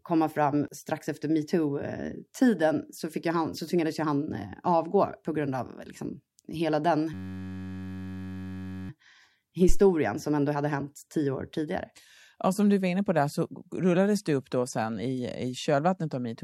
komma fram strax efter metoo-tiden eh, så, fick han, så tvingades ju han eh, avgå på grund av liksom hela den historien som ändå hade hänt tio år tidigare. Ja, som du var inne på där så rullades det upp då sen i, i kölvattnet av metoo